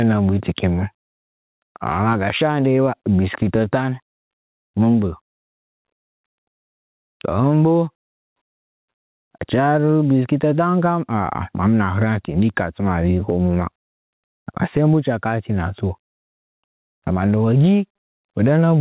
mbuhɨtɨkinmɨn amma ga shaa dai naa biskɨtə tan mɨ gbə’ə toh hɨn bo achi biskɨtə tan kam mamma hɨranti dɨkka tɨmna vii komu ma sai mbu hɨcha kaafi hɨna tuwo amma dɨwogi fətə nə’ə